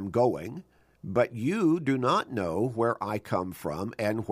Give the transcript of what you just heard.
am going, but you do not know where I come from and